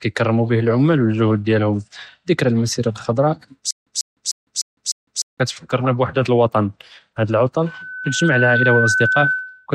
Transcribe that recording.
כיקרמו ביה אלאעמאל ו אלג'הוד דיאלהם, דכרי אלמסירה אלח'דרא כיתפכּרנא בוהדת אלוטן, האד אלעטל כתג'מע אלעאילה ו אלאצדקא, ו